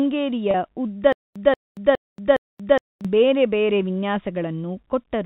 ಶೃಂಗೇರಿಯ ಉದ್ದದ, ಬೇರೆ ಬೇರೆ ವಿನ್ಯಾಸಗಳನ್ನು ಕೊಟ್ಟರು.